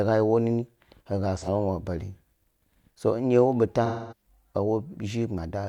ga yi ewo nini he ga abo mwabere so ndye ewo beta ewo shni gbmada